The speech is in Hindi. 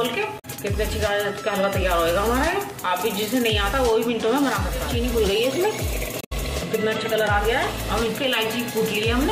खोल के कितने अच्छी गाजर का हलवा तैयार होएगा हमारा आप भी जिसे नहीं आता वो भी मिनटों में बना सकते चीनी खुल गई है इसमें कितना अच्छा कलर आ गया है अब इसके इलायची कूट ली है हमने